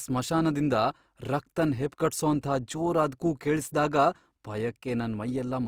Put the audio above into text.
ಸ್ಮಶಾನದಿಂದ ರಕ್ತನ್ ಹೆಪ್ಪ್ಗಟ್ಸೋಂಥ ಜೋರಾದ್ ಕೂಗ್ ಕೇಳಿಸ್ದಾಗ ಭಯಕ್ಕೆ ನನ್ ಮೈಯೆಲ್ಲ